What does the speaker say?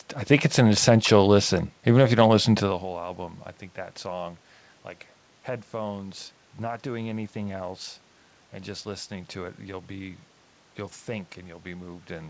I think it's an essential listen. Even if you don't listen to the whole album, I think that song, like headphones, not doing anything else, and just listening to it, you'll be you'll think and you'll be moved, and